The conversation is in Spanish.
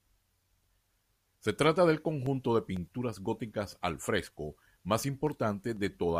Se trata del conjunto de pinturas góticas al fresco más importante de toda